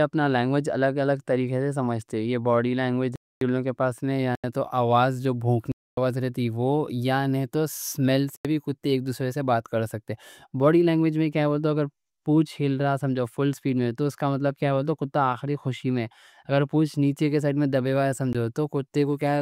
اپنا لینگویج الگ الگ طریقے سے سمجھتے. یہ باڈی لینگویج ہے، یعنی تو آواز جو بھونکنے آواز رہتی ہے، یعنی تو سمیل بھی کتے ایک دوسرے سے بات کر سکتے. باڈی لینگویج میں کیا ہے؟ اگر پونچھ ہل رہا سمجھو فل سپیڈ میں تو اس کا مطلب کیا ہے؟ کتا آخری خوشی میں. اگر پونچھ نیچے کے سائیڈ میں دبے بائے سمجھو تو کتے کو کیا